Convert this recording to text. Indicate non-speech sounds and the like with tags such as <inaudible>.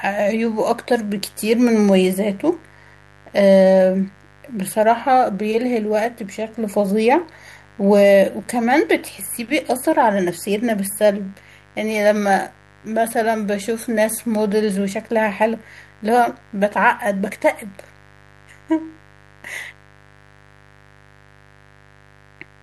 عيوبه اكتر بكتير من مميزاته آم، بصراحة بيلهي الوقت بشكل فظيع و- وكمان بتحسيه بيأثر على نفسيتنا بالسلب يعني لما مثلا بشوف ناس موديلز وشكلها حلو اللي هو بتعقد بكتئب <laughs>